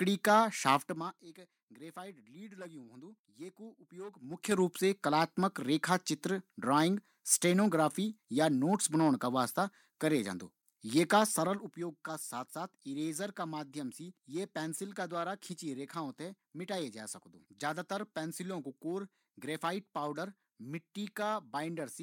लकड़ी का साफ्ट मा ग्रेफ़ाइट की लीड लगी होंदी ये कु मुख्य उपयोग कलात्मक रेखाचित्रो ते बणोंण का वास्ता